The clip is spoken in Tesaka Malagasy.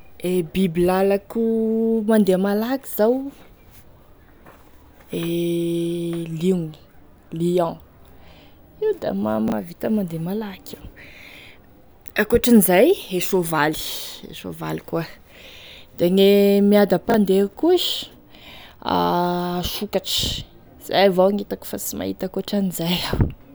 E biby lalako mandeha malaky zao e liogny, lion io da ma- mahavita mandeha malaky io, ankoatran'izay e sovaly e sovaly koa da gne miadam-pandeha koa sh a sokatry zay avao gn'itako fa sy mahita ankoatran'izay iaho.